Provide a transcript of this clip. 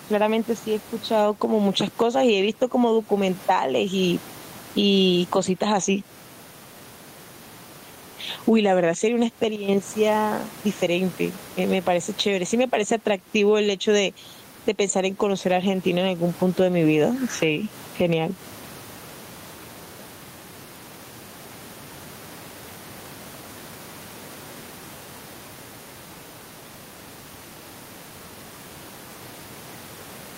claramente sí he escuchado como muchas cosas y he visto como documentales y, y cositas así. Uy, la verdad sería una experiencia diferente. eh, me parece chévere. Sí me parece atractivo el hecho de, de pensar en conocer a Argentina en algún punto de mi vida. Sí, genial.